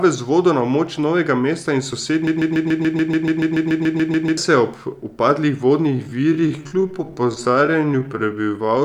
z vodo na območju Novega mesta in sosednjih se je ob upadlih vodnih virih kljub opozarjanju prebivalcev